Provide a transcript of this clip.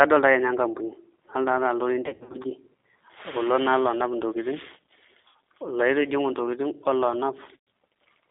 kadolta ake ninye enkampuni nadolita ilorin tenewueji kulo naa loonap intokitin iloitijing'u intokitin oloonap,